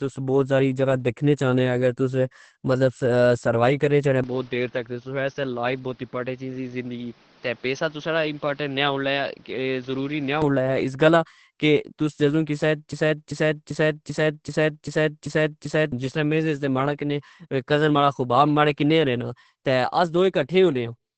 تسا بوت ساری جگہ دیکھنا چاہنے او اگر تساں سروایو کرنا چاہنے او سروایو وی بوت امپورٹینٹ چیز ای زندگی پیسا تسا نا امپورٹینٹ نئے ہون لگا اس گلہ کہ تس جدو کسہ جسرہ میں سے کہ ماڑک نے کزن ماڑاخبابماڑے کنے اے رینا۔